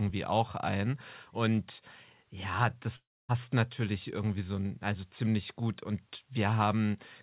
irgendwie auch einen. Und ja, das passt natürlich irgendwie so, also ziemlich gut. Und wir haben,